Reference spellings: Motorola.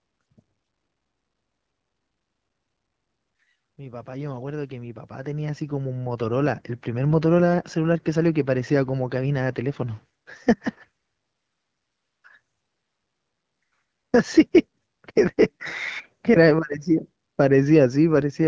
Mi papá, yo me acuerdo que mi papá tenía así como un Motorola, el primer Motorola celular que salió que parecía como cabina de teléfono. Así. que era parecía, parecía así, parecía